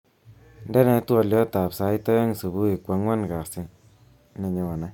Indenee twoliotab sait aeng subui koanwan kasi nenyone